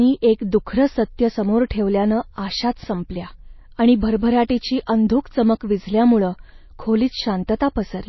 एक दुखरं सत्य समोर ठेवल्यानं आशाच संपल्या आणि भरभराटीची अंधुक चमक विझल्यामुळं खोलीत शांतता पसरली.